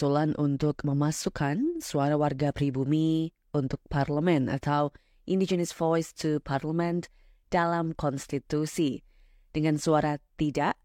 usulan untuk memasukkan suara warga pribumi untuk parlemen atau Indigenous Voice to Parliament dalam konstitusi. Dengan suara tidak